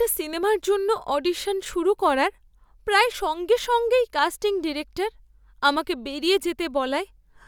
সিনেমার জন্য অডিশন শুরু করার প্রায় সঙ্গে সঙ্গেই কাস্টিং ডিরেক্টর আমাকে বেরিয়ে যেতে বলায়